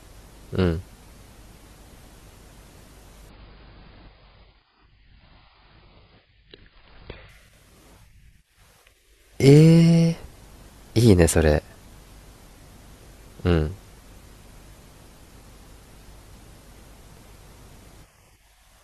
うんえー、いいねそれうん